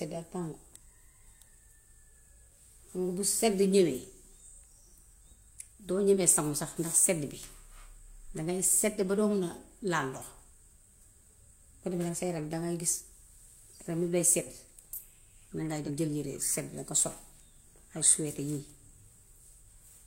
seddek tàngo. Ñu ni bu sedd ñówee, doo mun a sangu sax ndax sedd bi. Dangay sedd ba doo mun a laal ndox. Bu ko defee nag sa yaram dangay gis, dama dee sedd, mun ngaa dem jël yëre yu sedd da ko sol ak sweeta yii.